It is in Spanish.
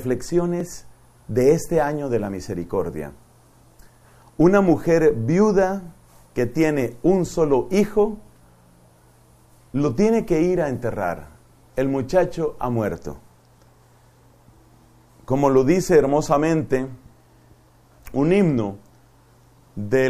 reflexiones de este año de la misericordia. Una mujer viuda que tiene un solo hijo, lo tiene que ir a enterrar el muchacho ha muerto. Como lo dice hermosamente un himno de